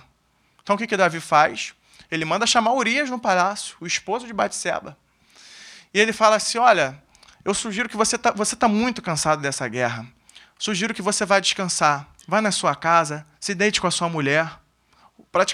Então, o que, que Davi faz? Ele manda chamar Urias no palácio, o esposo de Batseba. E ele fala assim: Olha, eu sugiro que você está você tá muito cansado dessa guerra. Sugiro que você vá descansar. Vá na sua casa, se deite com a sua mulher. Praticamente